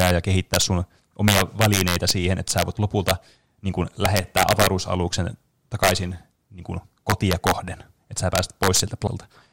ja kehittää sun omia välineitä siihen, että sä voit lopulta niin kuin lähettää avaruusaluksen takaisin niin kuin kotia kohden, että sä pääset pois sieltä planeetalta